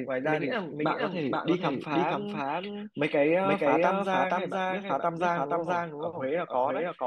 ngoài ra thì mình nghĩ là bạn có thể đi khám phá mấy cái ờ, phá Tam Giang này bạn biết phá Tam Giang đúng không ở Huế là